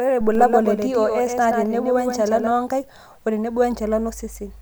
ore ilbulabul le TOS naa tenebo we enchalan oongaik oo tenebo oo enchalan oosesen